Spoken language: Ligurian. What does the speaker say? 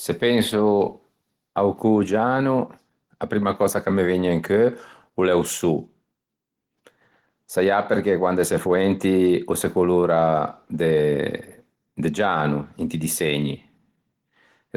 Se penso a-o cô giano a primma cösa ch'a me vëgne in cheu o l'é o sô. Saià perché quande s'é foenti o se colora de giano inti disegni e